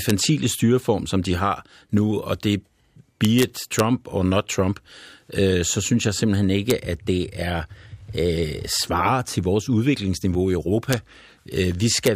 infantile styreform, som de har nu, og det be it Trump or not Trump, øh, så synes jeg simpelthen ikke, at det er øh, svarer til vores udviklingsniveau i Europa. Øh, vi skal